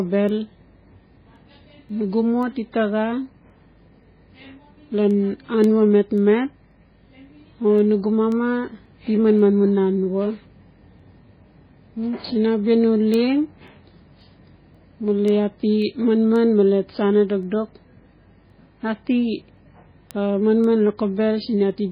lokobel nugu mo ti taxa lan anua metmet o nugu mama ti manman mu nanua mil siin abia no leng male iaa ti manman male tsana dokdok iaa ti manman lokobel siin iaa ti